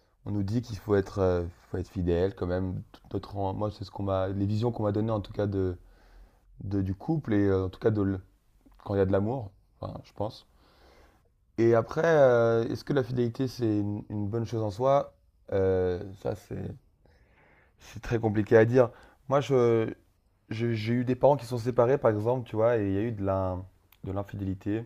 On nous dit qu'il faut être, euh, faut être fidèle quand même. Tout Notre, en- moi c'est ce qu'on m'a, les visions qu'on m'a données en tout cas de, de- du couple et euh, en tout cas de, l- quand il y a de l'amour, enfin, je pense. Et après, euh, est-ce que la fidélité c'est une, une bonne chose en soi? Euh, ça c'est C'est très compliqué à dire. Moi, je, je- j'ai eu des parents qui sont séparés, par exemple, tu vois, et il y a eu de la, de l'infidélité.